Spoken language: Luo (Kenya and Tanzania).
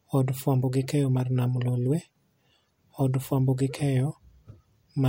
od fwamo gi keyo mar nam lolwe, od fwamo gi keyo